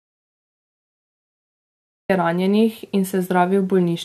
je ranjenih in se zdravi v